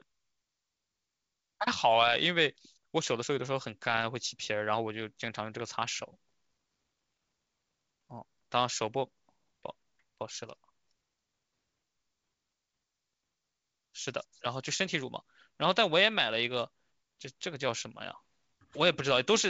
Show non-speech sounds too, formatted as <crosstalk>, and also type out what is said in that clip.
<laughs> 还好哎，因为我手的时候有的时候很干，会起皮儿，然后我就经常用这个擦手。哦，当手部保保湿了。是的，然后就身体乳嘛，然后但我也买了一个，这这个叫什么呀？我也不知道，都是